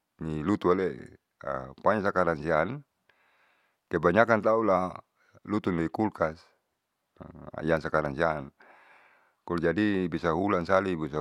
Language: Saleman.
nilutuale ka banya sakarang siam kebanyakan taulalutunloi kulkas yang sakarang siam kalu jadi bisa ulansali bisa